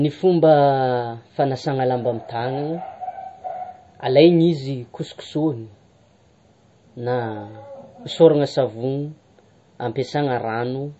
Ny fomba fanasana lamba amin'ny tanana alaina izy kosokosôhina na hosôrana savony, ampiasaina rano;